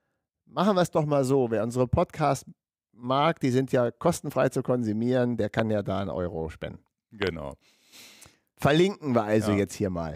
machen wir es doch mal so. Wer unsere Podcasts mag, die sind ja kostenfrei zu konsumieren, der kann ja da einen Euro spenden. Genau. Verlinken wir also ja. jetzt hier mal.